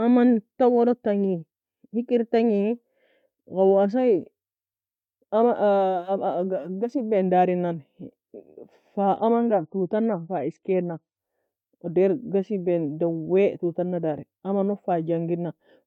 aman tawe log tagni, hikir tagni? غواصة amn aa ghasibe darinani, fa amanga toue tana fa eskiena, odour ghasiben dawei toue tana dari, amanog fa jangina,